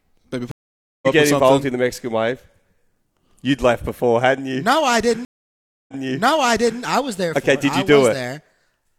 Maybe put up get or involved in the Mexican wave? You'd left before, hadn't you? No, I didn't. I was there. Okay, for did you I do was it? There.